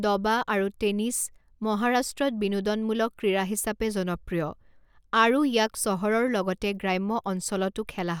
দবা, আৰু টেনিছ মহাৰাষ্ট্ৰত বিনোদনমূলক ক্ৰীড়া হিচাপে জনপ্ৰিয়, আৰু ইয়াক চহৰৰ লগতে গ্ৰাম্য অঞ্চলতো খেলা